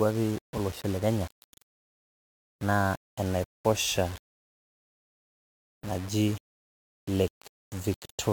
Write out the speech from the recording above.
olosho le Kenya naa enaiposha naji lake Victoria